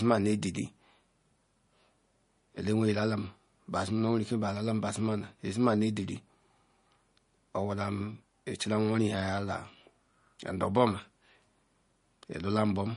ezima nu edili elewei lalam bazima ezima nu edili onwolam echlam nworiam yala ehinu obuoma elulam libom